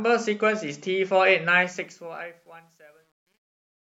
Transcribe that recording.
number sequence is T four eight nine six five seventeen Z and